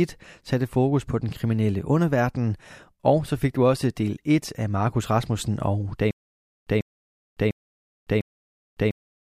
satte fokus på den kriminelle underverden, og så fik du også del 1 af Markus Rasmussen og Daniel